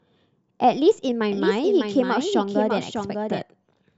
at least in my mind he came out stronger than expected